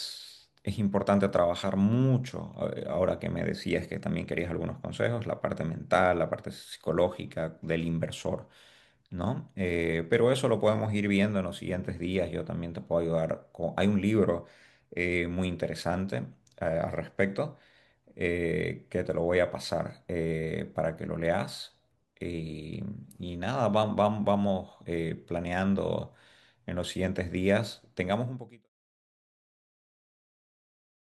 es, es importante trabajar mucho, a- ahora que me decías que también querías algunos consejos, la parte mental, la parte psicológica del inversor. ¿no? Eh, pero eso lo podemos ir viendo en los siguientes días. Yo también te puedo ayudar. con- Hay un libro eh, muy interesante eh, al respecto eh, que te lo voy a pasar eh, para que lo leas. Y, y nada, vam- vam- vamos eh, planeando en los siguientes días. Tengamos un poquito de paciencia ahora. Dame unos tres días para